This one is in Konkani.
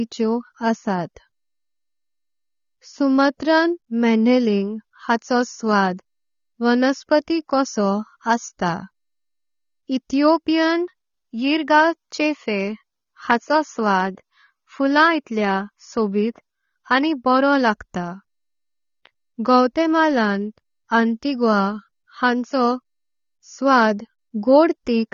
जातिचेयो असात। सुमात्रान मंडहेलिंग हाचो स्वाद वनस्पति कोसो अस्तं। एथिओपियन यिर्गचफे हाचो स्वाद फुलां इतल्या सोबीत आनी। बरो लागता ग्वाटेमालन अन्तिग्वा हांचो स्वाद गोड ठिक